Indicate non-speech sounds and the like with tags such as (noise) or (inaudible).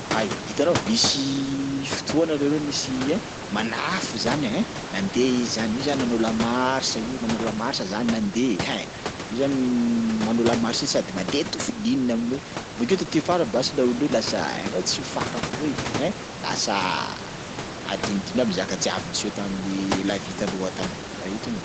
Ay, hitanao nisy fotoana leroa nisy ein manafo zany ein nandeha izy zany, io zany nanao la marche io nanao la marche zany nandeha, hein! io zany (hesitation) manao la marche io sady mandeha to feeling amin'io bakeo taty afara basy laolo io lasa hainao tsy mifankafohy ein lasa adinodino aby zaka jiaby niseho tamin'ny la vie taloha tany, fa io tonga